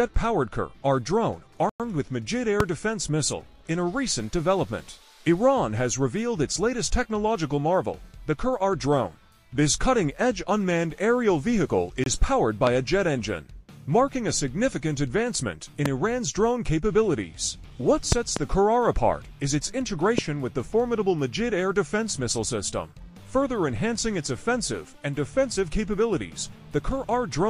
jet-powered Kur, our drone, armed with Majid air defense missile, in a recent development. Iran has revealed its latest technological marvel, the Karrar drone. This cutting-edge unmanned aerial vehicle is powered by a jet engine, marking a significant advancement in Iran's drone capabilities. What sets the Karrar apart is its integration with the formidable Majid air defense missile system. Further enhancing its offensive and defensive capabilities, the Karrar drone